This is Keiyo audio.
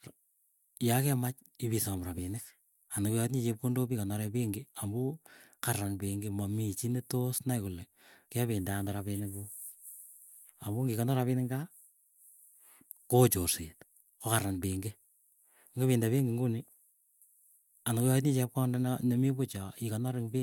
yakemach ipisom rapinik ana koyaitinye chepkondok pikonoree pengi amuu karan pengi mamii chi ne tos nai kole kepinde anoo rapinik kuuk. Amuu ngikonor rapinik ngaa koochorset kokaran pengii. Ko ngipinde pengii ngunii ana koyoitinye chepkonde nemii puch yoo ikonor ing